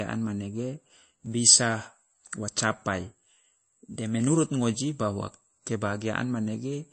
manege bisa wo capai. De menurut ngoji bahwa kebahagian manege